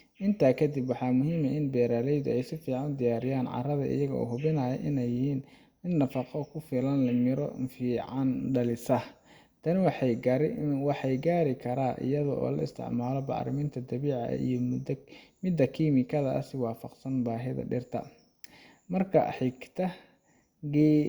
Intaa kadib, waxaa muhiim ah in beeraleydu ay si fiican u diyaariyaan carrada, iyagoo hubinaya inay leedahay nafaqo ku filan oo miro fiican dhalisa. Tani waxaa lagu gaari karaa iyadoo la isticmaalo bacriminta dabiiciga ah iyo midda kiimikada ah si waafaqsan baahida dhirta. Marka xiga waa